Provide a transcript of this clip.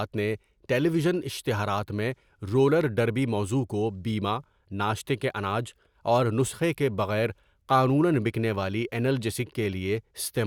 نے television اشتہارات میں رولر ڈربی موضوع کو بیمہ، ناشتے کے اناج، اور نسخے کے بغیر قانوناً بکنے والی ینالجیسک کے لیے استعمال